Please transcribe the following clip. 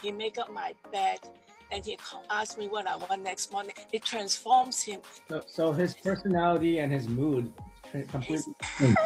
he make up my bed and he asked me what I want next morning. It transforms him. So, so his personality and his mood completely. His